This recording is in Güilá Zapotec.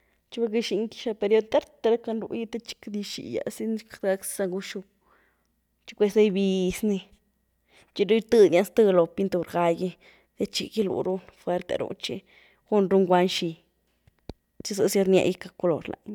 txi kixa period térte ra kan-rú gy te txi queity gyxi yazdiny za gwxgyú, txi kweza gybyz-ni, txi ru gytëdiany zty loo pintur gá gy, te txi gyluy runy fuerte ru txi gun runy ngwand xi, txi zëzy rnia gyka color langy